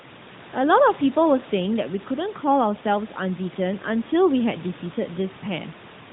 a lot of people were saying that we couldn't call ourselves unbeaten until we had defeated this pair